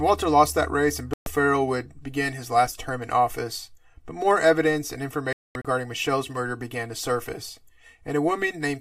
Walter lost that race and Bill Ferrell would begin his last term in office, but more evidence and information regarding Mischelle's murder began to surface, and a woman named